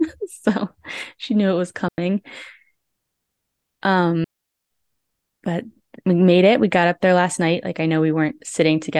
so she knew it was coming. Um, but we made it. We got up there last night. Like I know we weren't sitting together.